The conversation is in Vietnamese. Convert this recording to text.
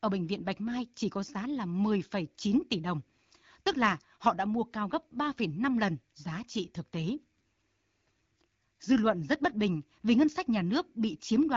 ở Bệnh viện Bạch Mai chỉ có giá là 10,9 tỷ đồng, tức là họ đã mua cao gấp 3,5 lần giá trị thực tế. Dư luận rất bất bình vì ngân sách nhà nước bị chiếm đoạt